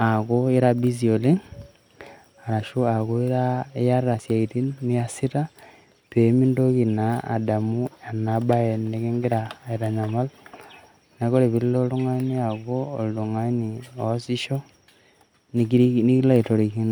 aaku ira busy oleng' arashu aaku iata esiaitin niasita, pee mintoki naa adamu ena baye nikingira aitanyamal, neeku ore piilo oltung'ani aaku oltung'ani oosisho nilo aitorikino